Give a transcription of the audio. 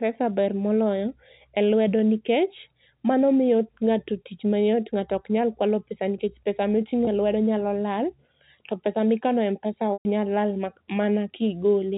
Mpesa ber moloyo e lwedo nikech mano miyo ngato tich mayot ngato ok nyal kwalo pesa, pesa ma itingo e lwedo nyalo lal to pesa mikano e mpesa nyal lal mana kigole.